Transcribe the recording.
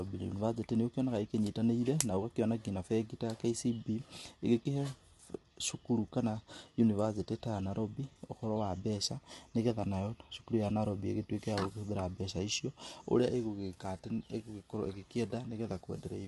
Nairobi University nĩ ũkĩonaga ĩkĩnyitanĩra na ũgakĩona nginya bengi ta ya KCB ĩgĩkĩhe cukuru kana university ta ya Nairobi, ũhoro wa mbeca nĩgetha nayo cukuru ĩyo ta ya Nairobi ĩgĩtuĩke ya kũhũthĩra mbeca icio ũrĩa ĩgũgĩkorwo ĩgĩkĩenda nĩgetha kwenderithia